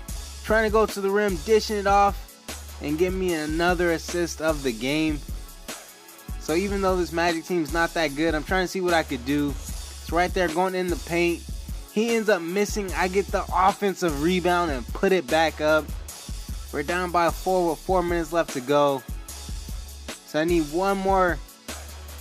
Trying to go to the rim, dishing it off, and give me another assist of the game. So even though this Magic team's not that good, I'm trying to see what I could do. It's right there going in the paint. He ends up missing. I get the offensive rebound and put it back up. We're down by four with four minutes left to go. So I need one more